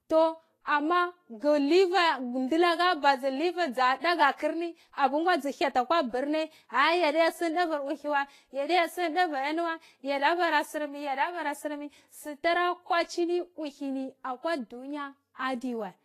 toh ama dulaka madzu livi dza daga kurni apa njwa dzu hyati akwa birnai ai yadia sum duvor uhi wai yadiyasom duvu hani wai yada bora surmi yada bora surmi su tara kworini ahi akwa dunya adiwoai